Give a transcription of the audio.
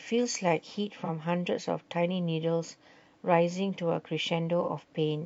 feels like heat from hundreds of tiny needles rising to A crescendo of pain